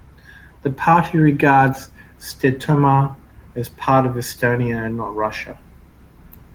The party regards Setomaa as a part of Estonia and not Russia.